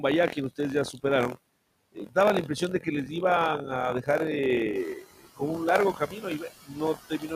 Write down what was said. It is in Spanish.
Cumbayá, quien ustedes ya superaron, eh, daba la impresión de que les iban a dejar con un largo camino y no terminó